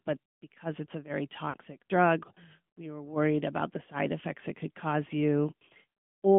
but because it's a very toxic drug, we were worried about the side effects it could cause you.